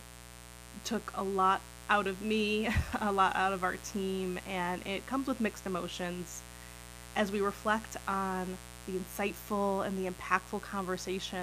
took a lot out of me, a lot out of our team, and it comes with mixed emotions as we reflect on the insightful and the impactful conversations